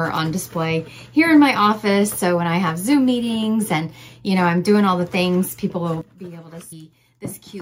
on display here in my office. So when I have Zoom meetings and, you know, I'm doing all the things, people will be able to see this cute